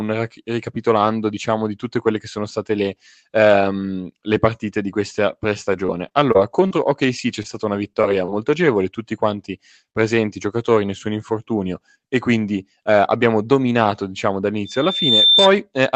un, ricapitolando diciamo di tutte quelle che sono state le, ehm, le partite di questa prestagione. Allora, contro ok sì c'è stata una vittoria molto agevole, tutti quanti presenti, giocatori, nessun infortunio e quindi eh, abbiamo dominato diciamo dall'inizio alla fine. Poi eh,